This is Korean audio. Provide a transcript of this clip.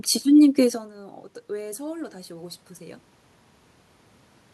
지수님께서는 어떠- 왜 서울로 다시 오고 싶으세요?